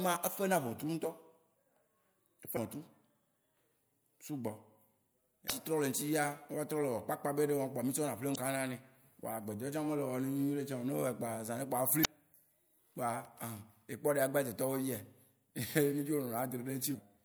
ema, e fena ʋɔtru ŋutɔ. E fena ʋɔtru sugbɔ. asi trɔ le eŋutsi fia, wó va trɔ le kpakpa be ɖe wɔm, kpoa mí tsɔ na plingo kã na nɛ. Vɔa agbede wó tsã me le ewɔm na mí nyuie ɖe tsã oo. Ne wó wɔɛ kpoa, zã ɖe kpoa, eflí Kpoa ahn. Ekpɔ ɖe agbe adze tɔ be via? ye mí dzo nɔna edzrom ɖe eŋutsi yim.